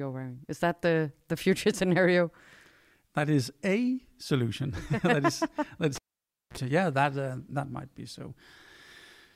you're wearing. Is that the the future scenario? That is a solution. that is that is Yeah, that uh, that might be so.